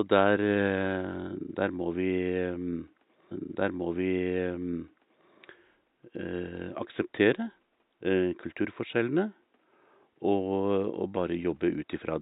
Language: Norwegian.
der der må vi akseptere kulturforskjellene, og og bare jobbe ut ifra